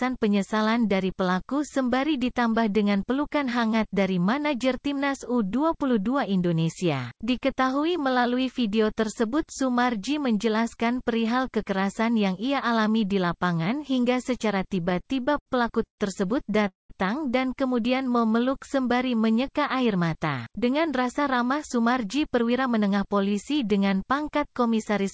penyesalan dari pelaku aku sembari ditambah dengan pelukan hangat dari manajer timnas U22 Indonesia. Diketahui melalui video tersebut Sumarji menjelaskan perihal kekerasan yang ia alami di lapangan hingga secara tiba-tiba pelaku tersebut datang dan kemudian memeluk sembari menyeka air mata. Dengan rasa ramah Sumarji perwira menengah polisi dengan pangkat komisaris